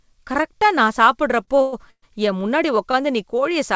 கரெக்ட்டா நான் சாப்பிடறப்போ, என் முன்னாடி உக்காந்து நீ கோழிய